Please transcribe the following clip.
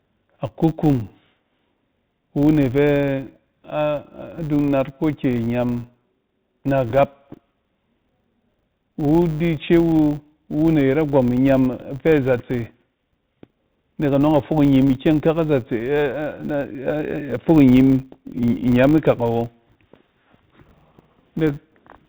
a kukum, iwu ne fɛ a-adung nat kokyɛ nyam na gap. Iwu di ice wu iwu ne ayet agwɔɛm inyam ifɛ zatse. Nek anɔɛng a fok inyim ikyɛng kak na zatse fɛ-ɛ-nɛ afok nnyim inyam ikak awo. Nek